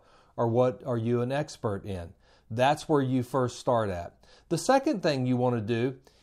or what are you an expert in? That's where you first start at. The second thing you want to do